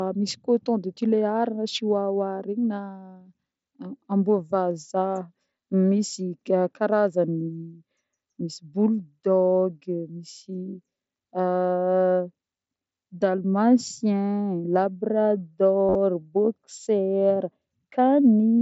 misy coton de Tuléar na chiwawa regny, na amboa vazaha misy ka- karazany misy bulldog, misy dalmatien, labrador, boxers, caniche,